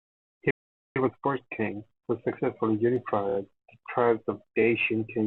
He was the first king who successfully unified the tribes of the Dacian